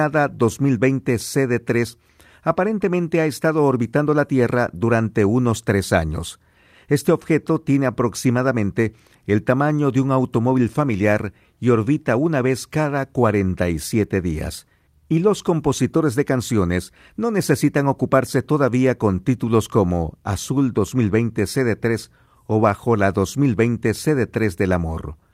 2020 CD3, aparentemente ha estado orbitando la Tierra durante unos tres años. Este objeto tiene aproximadamente el tamaño de un automóvil familiar y orbita una vez cada 47 días. Y los compositores de canciones no necesitan ocuparse todavía con títulos como Azul 2020 CD3 o bajo la 2020 CD3 del amor,